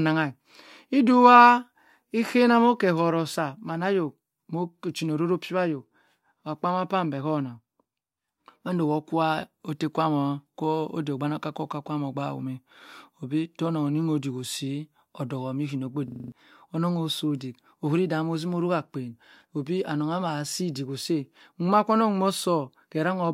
nnangha idduah ekhena moh ki eyouht sah mana yho moh chinororo okpierh yho akpermerh kwam ogbahumeh oh odey ogbanokah koh okarkwam ogbahumen obi heh onong oni moh oddik osy oddokho midduogbodeh onong oh soh oddik okhuri ddhah amoh zuah rouagh akpien obi anong amah si iddik oseh mmah kwo onong osoh keh rang oh